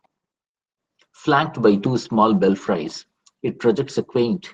Flanked by two small belfries, it projects a quaint